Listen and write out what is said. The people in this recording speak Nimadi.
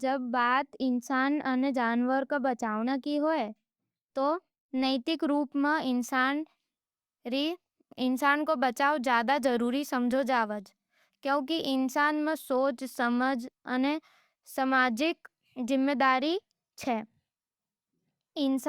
जब बात इंसान अने जानवर ने बचावण री होवे, तो नैतिक रूप सै इंसान रो बचाव ज्यादा जरूरी समझा जावज है, क्यूंकि इंसान में सोच, समझ अने समाजिक जिम्मेदारी छे।